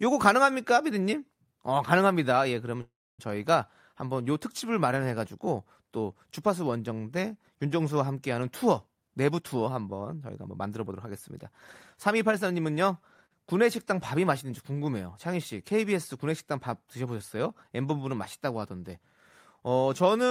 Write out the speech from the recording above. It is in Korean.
요거 가능합니까, 비디님? 어 가능합니다. 예, 그러면 저희가 한번 요 특집을 마련해가지고 또 주파수 원정대 윤정수와 함께하는 투어 내부 투어 한번 저희가 한번 만들어 보도록 하겠습니다. 3284님은요. 구내식당 밥이 맛있는지 궁금해요. 창희 씨, KBS 구내식당 밥 드셔보셨어요? 엠본부는 맛있다고 하던데. 어,